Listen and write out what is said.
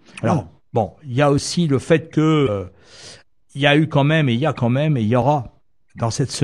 Alors ah. bon, il y a aussi le fait que euh, il y a eu quand même et il y a quand même et il y aura dans cette